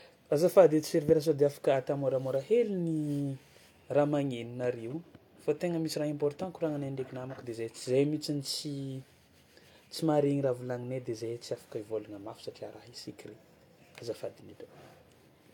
Azafady edy serveur sao de afaka ata môramôra hely ny raha magnenonareo io? Fa tegna misy raha important koragnanahy ndraiky namako de zay ts- zay mihitsy no tsy tsy mahare ny raha volagninay de zahay tsy afaka hivôlagna mafy satria raha i sekire, azafady indrindra.